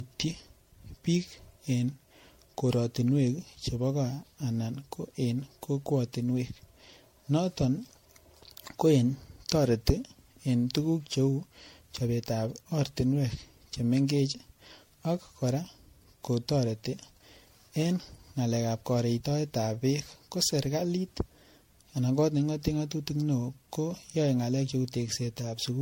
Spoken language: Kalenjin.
koityi biik en koratinwek chebo ko anan kokwotinwek noton kotoreti en tukuk cheun chobetab ortinwek chemengech ak kora kotoreti en ng'alekab karetoetab beek ko serikalit anan kot neking'ote ng'otutik neo ko yoei ng'alekab cheu teksetab